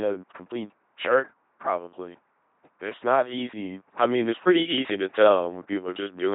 a complete jerk probably. It's not easy. I mean, it's pretty easy to tell when people are just doing